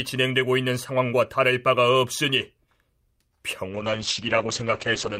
진행되고 있는 상황과 다를 바가 없으니 평온한 시기라고 생각해서는